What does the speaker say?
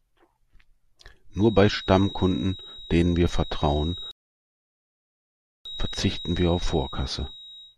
Nur bei Stammkunden, denen wir vertrauen, verzichten wir auf Vorkasse.